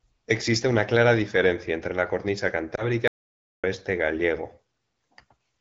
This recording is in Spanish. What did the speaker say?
Existe una clara diferencia entre la cornisa cantábrica noroeste gallego.